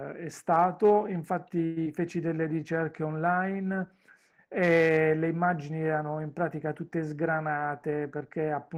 è stato, infatti feci delle ricerche online e le immagini erano in pratica tutte sgranate perché